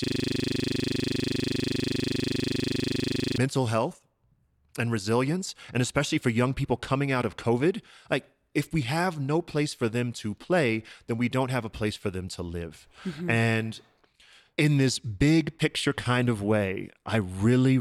mental health and resilience and especially for young people coming out of COVID. Like if we have no place for them to play, then we don't have a place for them to live. Mm-hmm. And in this big picture kind of way, I really,